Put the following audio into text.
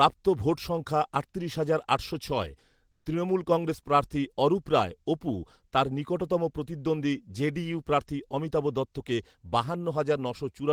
প্রাপ্ত ভোট সংখ্যা আটত্রিশ হাজার আটশো ছয়৷ তৃণমূল কংগ্রেস প্রার্থী অরূপ রায়, অপু তাঁর নিকটতম প্রতিদ্বন্দ্বী জেডিইউ প্রার্থী অমিতাভ দত্তকে বাহান্ন হাজার নশো